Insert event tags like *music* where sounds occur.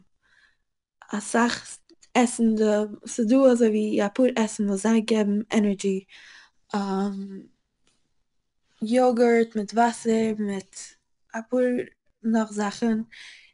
*hesitation* אסאך עסן, ס'איז דא אזויווי א פאר עסן וואס זיי געבן ענערדזשי *hesitation* יאגורט מיט וואסער מיט א פאר נאך זאכן,